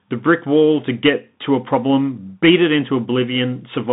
the brick wall to get to a problem, beat it into oblivion, survive